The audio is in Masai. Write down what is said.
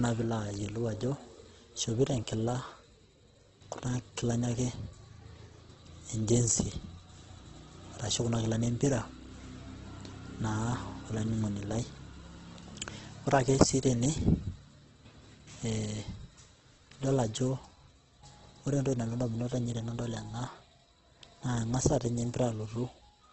sii pilo ayiolou ajo eishopito enkila kuna enkilani ake enjesi arasu kuna inkilani empira naa olainingoni lai. Ore ake sii tene, idol ajo e ntokitin nalotu indamunot ainei tanadol ena naa engas ninye empira alotu